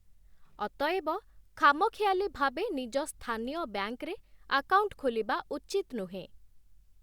ଅତଏବ ଖାମଖିଆଲି ଭାବେ ନିଜ ସ୍ଥାନୀୟ ବ୍ୟାଙ୍କରେ ଆକାଉଣ୍ଟ ଖୋଲିବା ଉଚିତ୍ ନୁହେଁ ।